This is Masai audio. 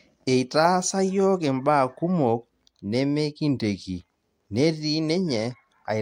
Eitaasa yiok imbaa kumok nemekinteki netii ninye